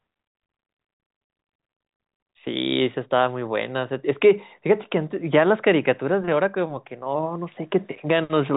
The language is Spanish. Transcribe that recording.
Sí, esa estaba muy buena. O sea, es que, fíjate que antes, ya las caricaturas de ahora como que no, no sé qué tengan. o sea,